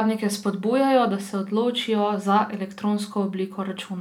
spodbujajo, da se odločijo za elektronsko obliko računa.